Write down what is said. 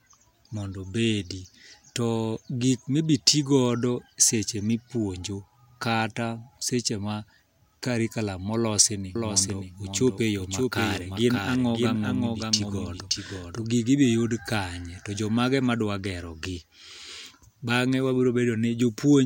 mondo bedi. To gik mi bi ti godo seche mi puonjo kata seche ma karikalam molosi ni mondomochope yo ma kare. Gin ang'o gang'o mibi ti godo, to gigi idhi yud kanye to jo mage madwa gero gi? Bang'e wabro bedo ni jopuony